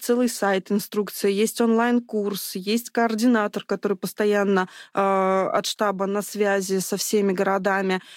целый сайт инструкции, есть онлайн-курс, есть координатор, который постоянно э, от штаба на связи со всеми городами.